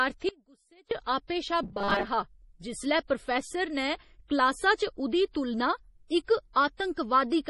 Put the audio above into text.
च आपे शा बाह्र हा जिसलै प्रोफैस्सर ने क्लासा च उ'दी तुलना इक आतंकवादी